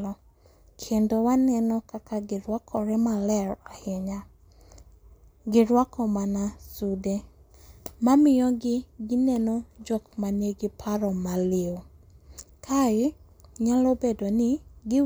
kendo waneno kaka girwakore maler ahinya girwako mana sude mamiyogi gineno jok manigi paro maliw. Kae nyalo bedoni